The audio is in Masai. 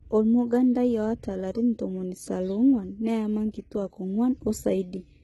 Omugandai ota larin 94 ,neyama nkituak oguan osaidi.